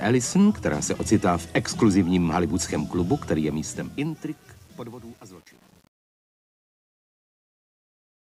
Allison, která se ocitá v exkluzivním hollywoodském klubu, který je místem intrik, podvodů a zločinů. Black